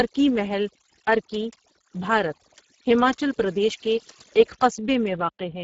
ارکی محل ارکی، بھارت، ہماچل پردیش کے ایک قصبے میں واقع ہے۔